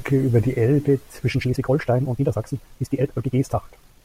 über die Elbe zwischen Schleswig-Holstein und Niedersachsen ist die Elbbrücke Geesthacht.